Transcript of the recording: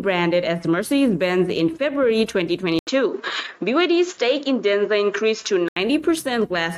rebranded as Mercedes Benz in February 2022. BYD's stake in Denza increased to 90% last